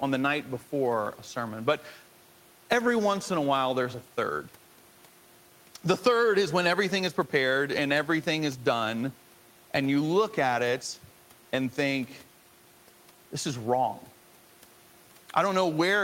on the night before a sermon. But every once in a while there's a third. The third is when everything is prepared and everything is done, and you look at it and think, this is wrong. I don't know where